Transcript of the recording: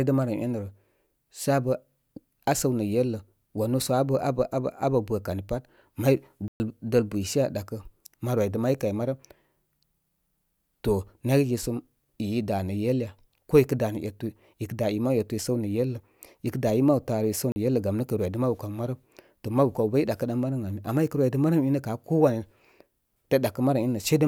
marəm enə irə, sə abə aa səw nə yellə wanu sə abə, abə, abə abə bəkə ani pat laŋ dəl, dəl buysi aa ɗakə. Ma rwidə mabu kaw marəm. To naygə gɨ sə i. i dá nə yel ya? Ko ida nə etu, ko idá etu, i səw nə yel lə. I kə dá i mabu taaru i səw nə yel lə gam nə kə i rwidə mabu kaw marəm to mabu kan bə i dakəɗan marəm ən ami. Ama ikə rwidə marəm inə kə aa wanya da ɗakə marəm inərə, seidai